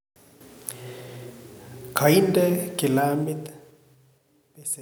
kainde gilamit